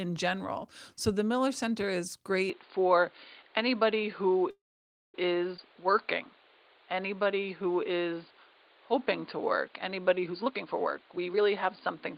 in general. So the Miller Center is great for anybody who is working, anybody who is hoping to work, anybody who's looking for work. We really have something for everybody.